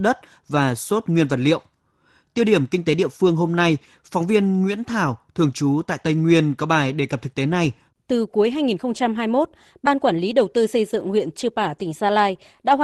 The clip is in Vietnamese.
đất và sốt nguyên vật liệu. Tiêu điểm kinh tế địa phương hôm nay, phóng viên Nguyễn Thảo, thường trú tại Tây Nguyên có bài đề cập thực tế này từ cuối 2021, Ban Quản lý Đầu tư xây dựng huyện Chư Pả, tỉnh Gia Lai đã hoàn